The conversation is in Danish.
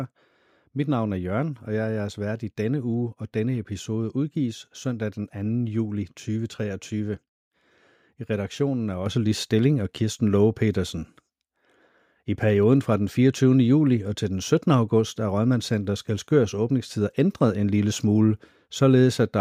Mit navn er Jørgen, og jeg er jeres vært i denne uge, og denne episode udgives søndag den 2. juli 2023. I redaktionen er også Lis Stilling og Kirsten Lowe Petersen. I perioden fra den 24. juli og til den 17. august er Rødmandscenter Skalskørs Skelskørs åbningstider ændret en lille smule, således at der